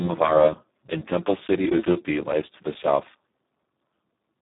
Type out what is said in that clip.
Brahmavara and Temple city Udupi lies to the south.